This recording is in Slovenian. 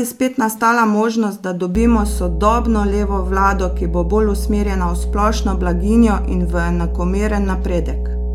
spet nastala možnost, da dobimo sodobno levo vlado, ki bo bolj usmerjena v splošno blaginjo in v enakomeren napredek.